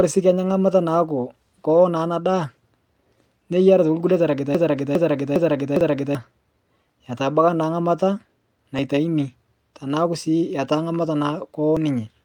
sii kenya ng'amata naaku kowo naa ana daa, neyiari atoki kule taragitani etabaka naa ng'amata naitaini, teneaku sii etaa ng'amata naa kowo ninye.